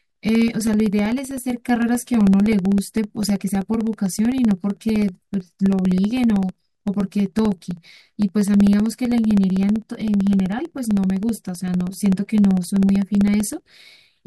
eh, o sea, lo ideal es hacer carreras que a uno le guste, o sea, que sea por vocación y no porque pues, lo obliguen o, o porque toque. Y pues a mí, digamos que la ingeniería en, to- en general, pues no me gusta, o sea, no, siento que no soy muy afín a eso.